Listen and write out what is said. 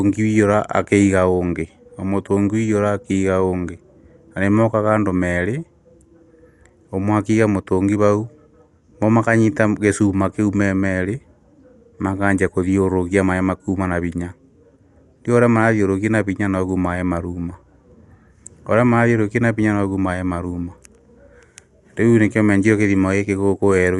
waiyũra, akaiga ũngĩ.O mũtũngi waiyũra, akaiga ũngĩ. Na nĩ mokaga andũ eerĩ, ũmwe akĩiga mũtũngi hau, makanyita gĩcuma kĩu me meerĩ. Makanjia gũthiũrũkia maaĩ makauma na hinya. Rĩu ũrĩa marathiũrũrũkia na hinya noguo maaĩ marauma. Rĩu nĩkĩo menjeirwo gĩthima gĩkĩ gũkũ weerũ-inĩ